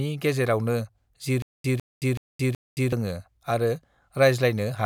गेजरावनो जिरिआ सोलोंवो आरो रायज्लायनो